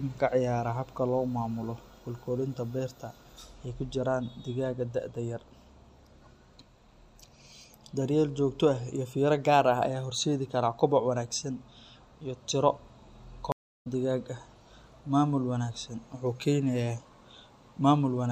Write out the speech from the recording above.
ah ka ciyaara habka loo maamulo kolkolinta beerta ay ku jiraan digaagga da’da yar. Daryeel joogto ah iyo fiiro gaar ah ayaa horseedi kara koboc wanaagsan iyo tiro korodh digaagga ah. Maamul